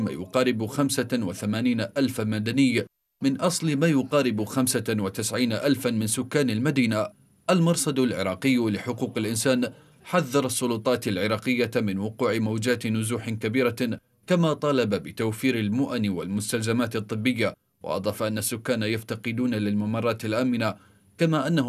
ما يقارب 85 ألف مدني من أصل ما يقارب 95 ألفا من سكان المدينة المرصد العراقي لحقوق الإنسان حذر السلطات العراقية من وقوع موجات نزوح كبيرة كما طالب بتوفير المؤن والمستلزمات الطبية وأضاف أن السكان يفتقدون للممرات الآمنة كما أنهم